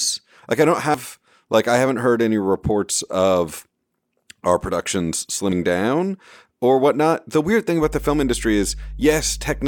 Like I don't have like I haven't heard any reports of are productions slimming down or whatnot. The weird thing about the film industry is, yes,